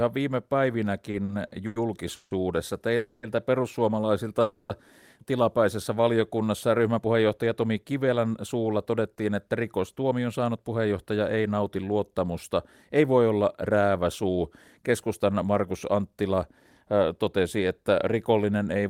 ihan viime päivinäkin julkisuudessa. Teiltä perussuomalaisilta tilapäisessä valiokunnassa ryhmäpuheenjohtaja Tomi Kivelän suulla todettiin, että rikostuomion saanut puheenjohtaja ei nauti luottamusta, ei voi olla räävä suu. Keskustan Markus Anttila totesi, että rikollinen ei